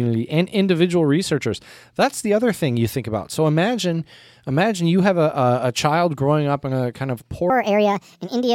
and individual researchers. That's the other thing you think about. So imagine, imagine you have a, a, a child growing up in a kind of poorer area in India,